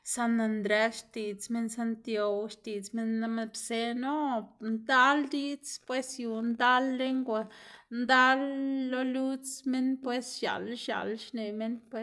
san andres, xtiꞌdz minn santiow, xtiꞌdz minn lamerse no, ndal diꞌdz pues yu ndal lengua, ndal lo ludz minn pues x̱aꞌla x̱aꞌla xneꞌ minn pues